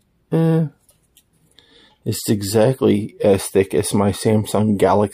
yeah. It's exactly as thick as my Samsung Galaxy